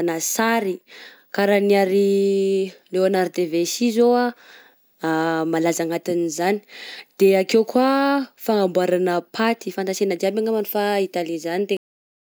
sary, karaha ny ary i Leonard de Vinci zao ah malaza agnatin'izany, de akeo koa fagnamboaragna paty, fantansika jiaby angamba fa Italia zany tegna